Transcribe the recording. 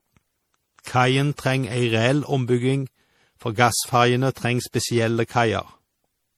Kaien treng ei reell ombygging, for gassferjene treng spesielle kaiar.